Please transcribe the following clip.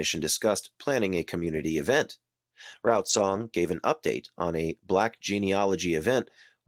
discussed planning a community event. Routsong gave an update on a black genealogy event,